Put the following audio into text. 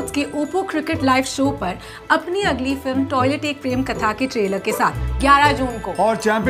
के Oppo cricket live show पर अपनी अगली फिल्म टॉयलेट एक प्रेम कथा के ट्रेलर के साथ 11 जून को और चैंपियंस